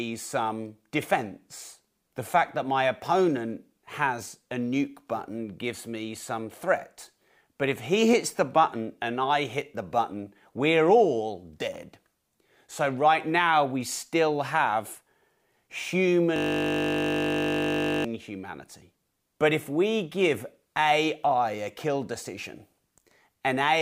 some defense. The fact that my opponent has a nuke button gives me some threat. But if he hits the button and I hit the button, we're all dead. So right now we still have human humanity. But if we give AI, a kill decision, an